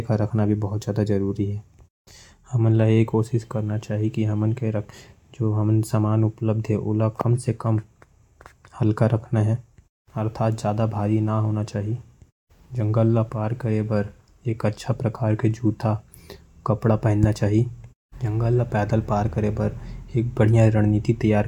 रखना चाही और भारी समान नहीं रखना चाही। जूता भी अच्छा क्वालिटी के